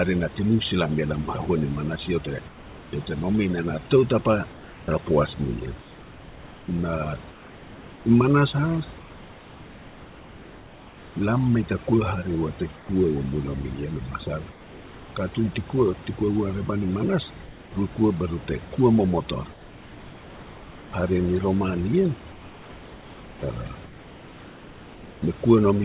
Hare na ti lu sila mea lam a hahuan i manas eiau te-eiau te nome ne na tou tapa tara poaj nien. Na i manas has, lam mei ta kua hare ua te kua ua mu lomi ien a masal, katun ti kua, ti kua u a revan i manas, ru i kua be ru te kua momot or. Hare ni roman ien, me kua nomi